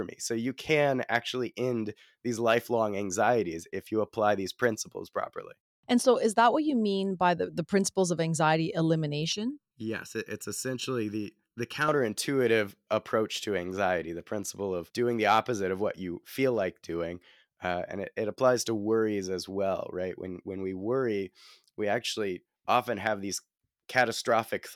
me. So you can actually end these lifelong anxieties if you apply these principles properly. And so, is that what you mean by the, the principles of anxiety elimination? Yes, it, it's essentially the the counterintuitive approach to anxiety, the principle of doing the opposite of what you feel like doing uh, and it, it applies to worries as well, right? When when we worry, we actually often have these catastrophic